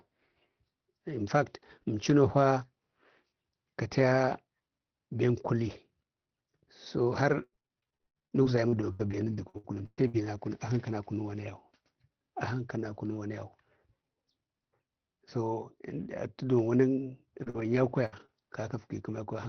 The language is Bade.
"Infakt" əmchunofa kata ben kuli. So har nugza i maduwa ka biya nədukwaga kulum sai biya a hanka na kunu wana yau, a hanka na kunu wana yau. So, atu duwon wanak ərwen yau kwaya kaka əgri kəma kwaya a